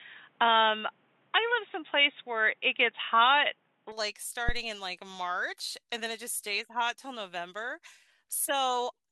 Um, I live someplace where it gets hot like starting in like March and then it just stays hot till November. So